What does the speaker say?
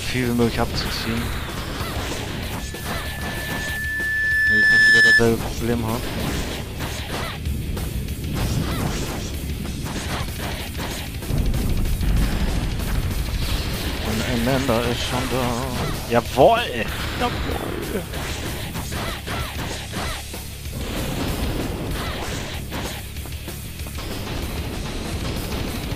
viel wie möglich abzuziehen. Damit ich nicht wieder dasselbe Problem habe. Commander ist schon da. Jawoll! Jawoll!